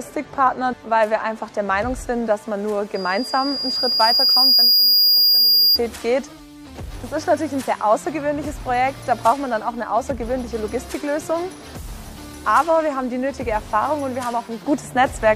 Logistikpartner, weil wir einfach der Meinung sind, dass man nur gemeinsam einen Schritt weiterkommt, wenn es um die Zukunft der Mobilität geht. Das ist natürlich ein sehr außergewöhnliches Projekt, da braucht man dann auch eine außergewöhnliche Logistiklösung. Aber wir haben die nötige Erfahrung und wir haben auch ein gutes Netzwerk